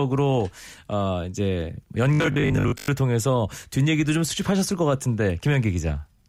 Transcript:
개인적으로 어 이제 연결되어 있는 루트를 통해서 뒷얘기도 좀 수집하셨을 것 같은데 김현기 기자.